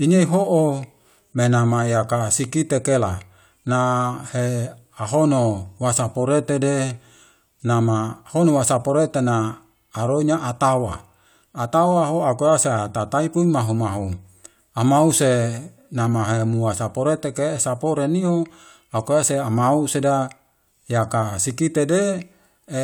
ini ho'o mae nama yakasikitakela na he ahono wasapurete de nama hou wasapuretana aroina atawa, atawa ho akuasa tataipung mahu mahu, amahuse nama amua sapurete ke sapu renihu akuese amhou useda yaka sikitede